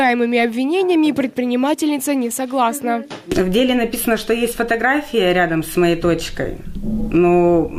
выдвигаемыми обвинениями предпринимательница не согласна. В деле написано, что есть фотография рядом с моей точкой. Но